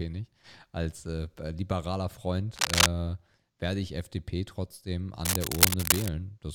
nicht, als äh, liberaler Freund äh, werde ich FDP trotzdem an der Urne wählen. Das